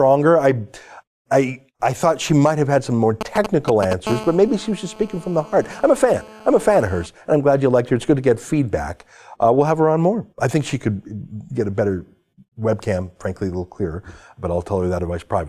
stronger. I, I, I thought she might have had some more technical answers, but maybe she was just speaking from the heart. I'm a fan. I'm a fan of hers, and I'm glad you liked her. It's good to get feedback. Uh, we'll have her on more. I think she could get a better webcam, frankly, a little clearer, but I'll tell her that advice privately.